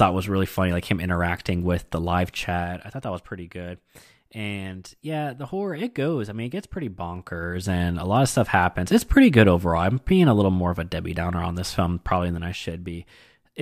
thought was really funny, like him interacting with the live chat. I thought that was pretty good. And yeah, the horror it goes. I mean, it gets pretty bonkers, and a lot of stuff happens. It's pretty good overall. I'm being a little more of a Debbie Downer on this film probably than I should be.